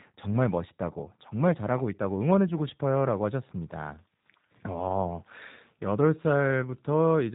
정말 멋있다고, 정말 잘하고 있다고 응원해주고 싶어요. 라고 하셨습니다. 어, 8살부터 이제